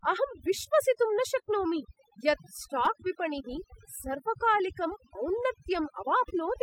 अहं विश्वसितुं न शक्नोमि यत् स्टाक् विपणिः सर्वकालिकम् औन्नत्यम् अवाप्नोत्